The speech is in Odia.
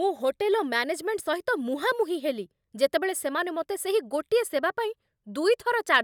ମୁଁ ହୋଟେଲ ମ୍ୟାନେଜ୍‌ମେଣ୍ଟ ସହିତ ମୁହାଁମୁହିଁ ହେଲି ଯେତେବେଳେ ସେମାନେ ମୋତେ ସେହି ଗୋଟିଏ ସେବା ପାଇଁ ଦୁଇଥର ଚାର୍ଜ